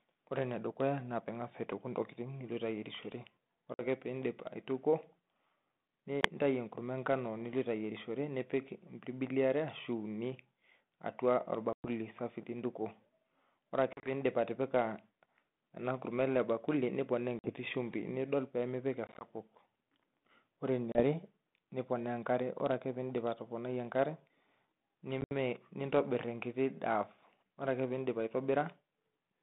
Ore enedukuya naa piing'as aituku ntokitin niloito ayierishore, ore ake pee indip aituku nintayu enkurma engano niloito ayierishore nipik impirbili are ashu uni atua orbakuli safi lintukuo ore ake pindip atipika ena kurma ele bakuli niponaa enkiti shumbi nidol pee mipik esapuk, ore eniare niponaa enkare ore piindip atoponai enkare nintobirr enkiti dough ore ake pee indip